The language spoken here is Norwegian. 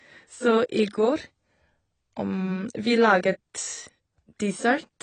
Så i går, vi laget dessert